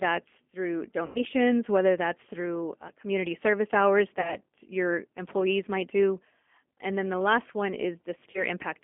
that's through donations, whether that's through uh, community service hours that your employees might do. And then the last one is the Steer Impact